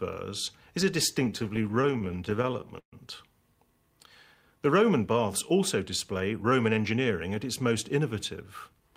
refers is a distinctively Roman development. The Roman baths also display Roman engineering at its most innovative,